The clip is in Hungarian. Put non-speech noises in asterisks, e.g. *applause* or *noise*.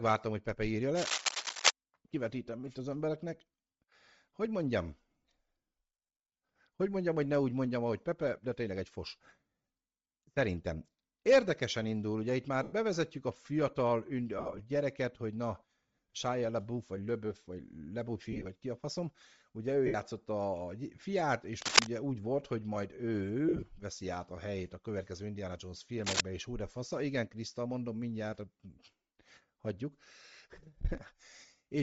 megvártam, hogy Pepe írja le. Kivetítem itt az embereknek. Hogy mondjam, hogy mondjam, hogy ne úgy mondjam, ahogy Pepe, de tényleg egy fos. Szerintem. Érdekesen indul, ugye itt már bevezetjük a fiatal a gyereket, hogy na, Sája Lebuff, vagy Löböf, vagy Lebucsi, vagy ki a faszom, ugye ő játszott a fiát, és ugye úgy volt, hogy majd ő veszi át a helyét a következő Indiana Jones filmekbe, és úgy de fasza, igen, Kriszta, mondom, mindjárt hagyjuk. *laughs*